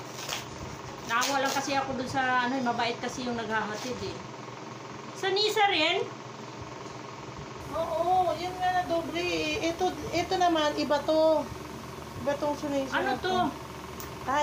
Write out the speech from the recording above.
Nakakuha lang kasi ako dun sa, ano, eh, mabait kasi yung naghahatid eh. Sa Nisa rin? Oo, yun nga na doble Ito, ito naman, iba to. Iba tong sunay Ano to? Ah,